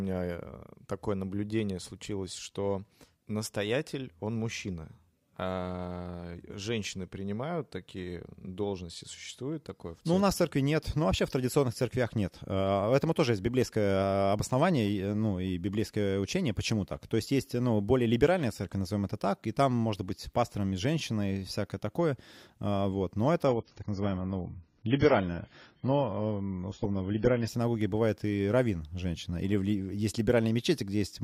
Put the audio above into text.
меня э, такое наблюдение случилось, что настоятель, он мужчина. А, женщины принимают такие должности? Существует такое? ну, у нас в церкви нет, ну, вообще в традиционных церквях нет. А, этому тоже есть библейское а, обоснование, ну, и библейское учение, почему так. То есть есть, ну, более либеральная церковь, назовем это так, и там может быть пастором пасторами женщина и всякое такое, вот. Но это вот так называемое, ну, либеральная но, эм, условно, в либеральной синагоге бывает и равин женщина, или ли... есть либеральные мечети, где есть